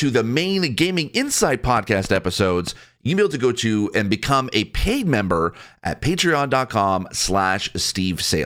to the main Gaming Insight podcast episodes, you can be able to go to and become a paid member at patreon.com slash Steve Saylor.